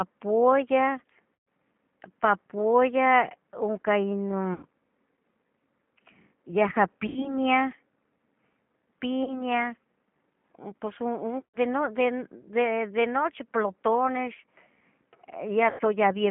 papuaya, papuaya, ca ino yaha piña, piña, pos oncah de no de nochi, plotonex, ya tlu ya